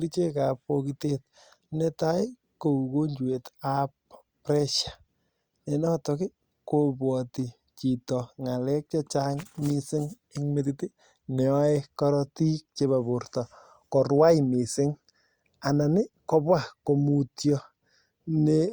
kerichek ab bogitet ,netai ko ogonjwet ab pressure ne notok kobwati chito ng'alek chechang' missing en metit neyoe korotik chebo borto korwai mising anan kobwa ko mutyo ne